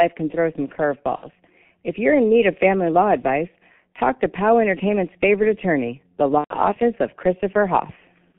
life can throw some curveballs. If you're in need of family law advice, talk to POWW Entertainment's favorite attorney, the Law Office of Christopher Haaff.